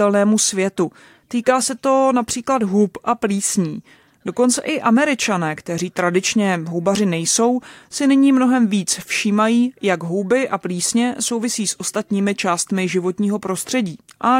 světu. Týká se to například hub a plísní. Dokonce i američané, kteří tradičně houbaři nejsou, si nyní mnohem víc všímají, jak houby a plísně souvisí s ostatními částmi životního prostředí a